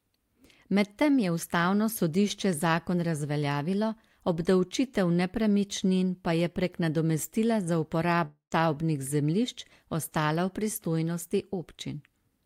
Medtem je ustavno sodišče zakon razveljavilo, obdavčitev nepremičnin pa je prek nadomestila za uporabo stavbnih zemljišč ostala v pristojnosti občin.